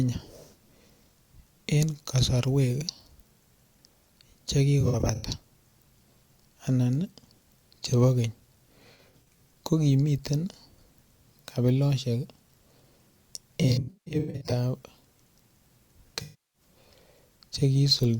Kenya eng' kasarwek chekigopata anan chepo keny ko kimiten kabilosiek eng' emet ab chekisuldaen